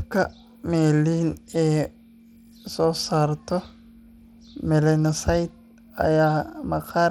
melanin ee ay soo saarto melanocytes ayaa maqaarka